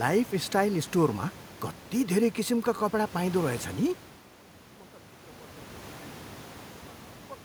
Lifestyle स्टोरमा कति धेरै किसिमका कपडा पाइँदो रहेछ नि! म त भित्र पस्ने बित्तिकै अक्क न बक्क